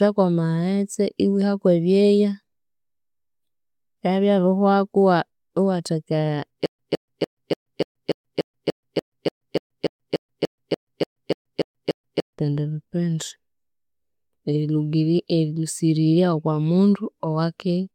kw'amaghetse iwiha kw'ebyeya, bikabya by'abirihwaku iwa iwatheka e, mw'ebipindi bipindi erilugiri erilhusirirya okwa mundu